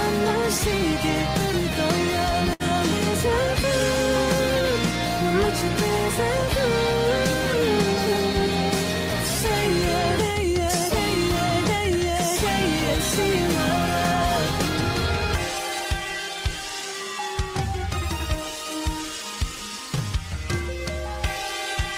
sikit Kau yang hanya satu Wujud pesanku